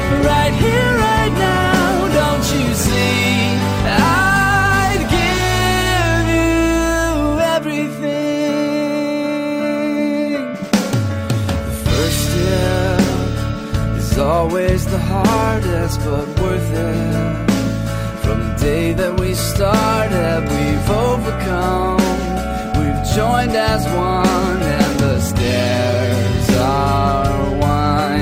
always the hardest, but worth it. From the day that we started, we've overcome, we've joined as one.